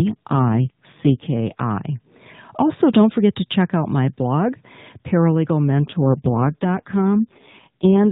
I C K I. Also, don't forget to check out my blog, paralegalmentorblog.com, and